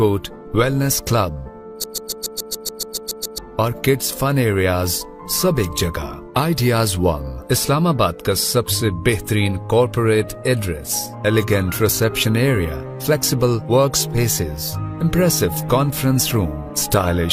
court wellness club और kids fun areas सब एक जगह आइडियाज वन इस्लामाबाद का सबसे बेहतरीन corporate address elegant reception area flexible workspaces, impressive conference room, stylish